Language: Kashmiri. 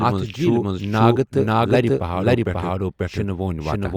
اتھ جیٖل منٛز چھُ ناگہٕ تہٕ لرِ پہاڑو پٮ۪ٹھ شنہٕ